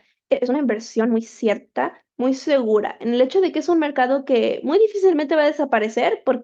es una inversión muy cierta, muy segura, en el hecho de que es un mercado que muy difícilmente va a desaparecer porque